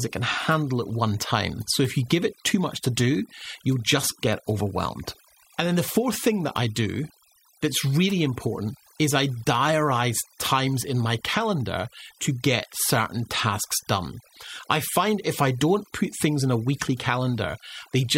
it can handle at one time. So if you give it too much to do, you'll just get overwhelmed. And then the fourth thing that I do that's really important is I diarize times in my calendar to get certain tasks done. I find if I don't put things in a weekly calendar, they just